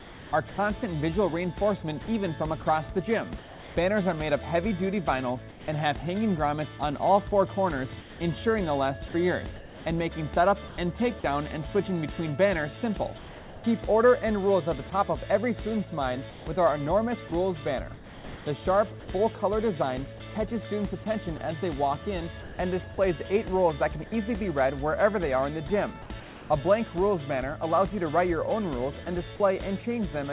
are constant visual reinforcement even from across the gym. Banners are made of heavy-duty vinyl and have hanging grommets on all four corners, ensuring they'll last for years, and making setup and takedown and switching between banners simple. Keep order and rules at the top of every student's mind with our enormous rules banner. The sharp, full-color design catches students' attention as they walk in and displays eight rules that can easily be read wherever they are in the gym. A blank rules banner allows you to write your own rules and display and change them